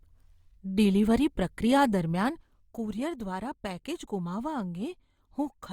delivery પ્રક્રિયા દરમિયાન courier દ્વારા પેકેજ ગુમાવવા અંગે હું